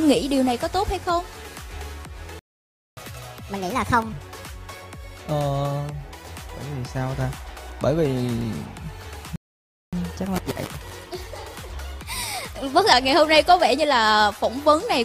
nghĩ điều này có tốt hay không mình nghĩ là không ờ, bởi vì sao ta bởi vì chắc là vậy Vâng ạ, ngày hôm nay có vẻ như là phỏng vấn này